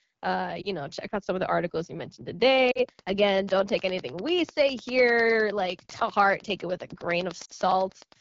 uh, you know, check out some of the articles you mentioned today. Again, don't take anything we say here like to heart. Take it with a grain of salt